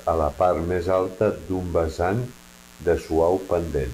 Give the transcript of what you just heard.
a la part més alta d'un vessant de suau pendent.